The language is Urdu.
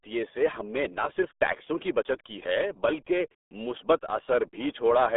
عطیے سے ہم نے نہ صرف ٹیکسوں کی بچت کی ہے بلکہ مثبت اثر بھی چھوڑا